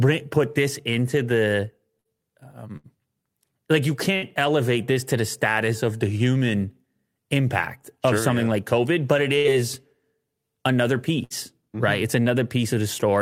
put this into the um, like you can't elevate this to the status of the human impact of sure, something yeah. like COVID, but it is another piece, mm-hmm. right? It's another piece of the story,